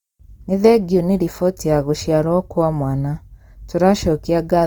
Nĩ thengio nĩ riboti ya gũciarwo kwa mwana, tũracokia ngatho